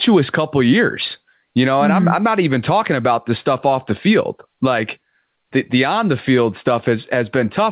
couple years, you know, and mm-hmm. I'm, I'm not even talking about the stuff off the field. Like, the, the on the field stuff has has been tough